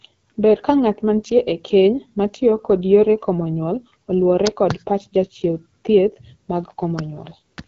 Ber ka ng'at mantie e keny matiyo kod yore komo nyuol oluwore kod pach jachiew thieth mag komo nyuol.